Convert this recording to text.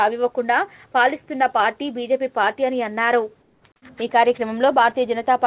తావివ్వకుండా పాలిస్తున్న party BJP party అని అన్నారు ఈ కార్యక్రమంలో భారతీయ జనతా